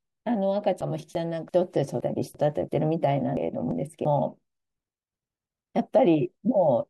あの赤ちゃんなんかも引き取って育てたりしてるみたいなんですけれども、やっぱりも